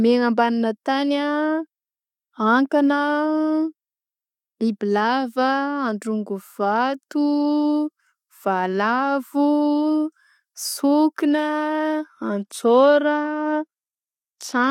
miaigna ambagnina tany a ankana, bibilava, androngo vato, valavo, sokina, antsôra;